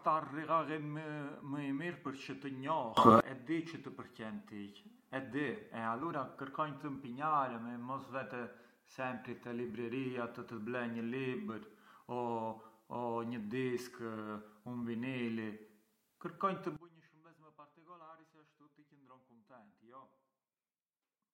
righallin më i mirë përçë të njoh, e di çë të përqen tij, e di e allura kërkonj të mpinjarem e të mos vete sempri te libreria të të ble një libër o… o një diskë, un vinili, kërkonj të bunj një shurbes më particolari se ashtu ti qëndron kuntent, jo?